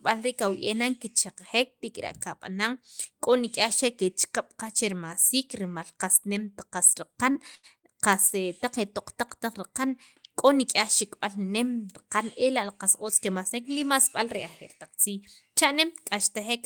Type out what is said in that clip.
rii' kawiyb'ej nan kicheqjek tik'ara' kab'anan k'o nik'yaj chek kechakab' qaj che rimasiik rimal qast nem kiqan qas e toqtaq taq raqan k'o nik'yaj xikb'al qas nem raqan ela' qas otz kemasnek li masb'al re ajeer taq tziij cha'neem k'axtajek